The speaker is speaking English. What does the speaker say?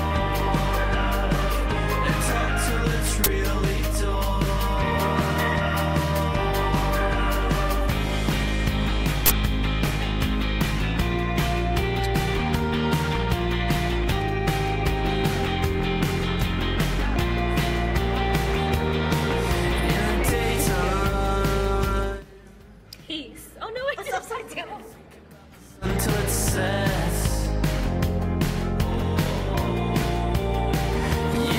Until it's said.